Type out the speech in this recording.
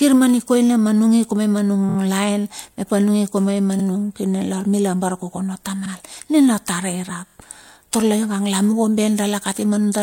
Kir ma nikoina ma nungi kium anung laen, mep anungi kiumane mep lar mila barkokono, tamal, nina tarai rap. Tarla ionga la mungo ben dala kati ma nundala